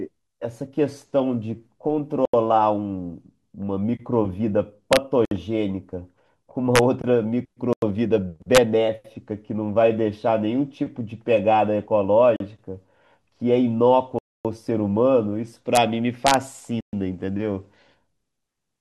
essa questão de controlar um- uma microvida patogênica com uma outra microvida benéfica que não vai deixar nenhum tipo de pegada ecológica, que é inócua ao ser humano, isso pra mim me fascina, entendeu?